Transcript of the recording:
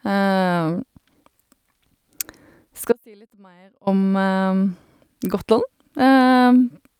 Skal om Gotland,